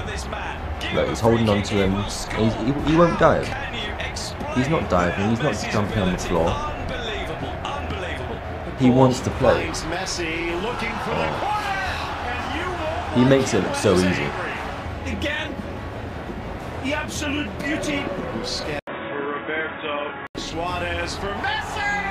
Look, he's holding on to him. he, he won't dive. He's not diving. He's not jumping on the floor. He wants to play. Oh. He makes it look so easy the absolute beauty. Busquets for Roberto, Suarez for Messi!